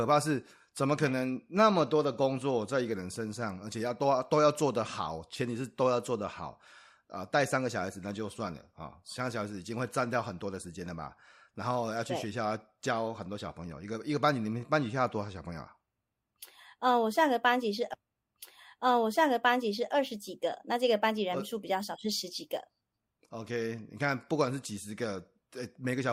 怕是。怎么可能那么多的工作在一个人身上，而且要都要都要做得好，前提是都要做得好，啊，带三个小孩子那就算了啊，三个小孩子已经会占掉很多的时间了吧？然后要去学校教很多小朋友，一个一个班级你们班级在多少小朋友？啊？嗯，我上个班级是二十几个，那这个班级人数比较少是十几个。OK，你看不管是几十个，呃，每个小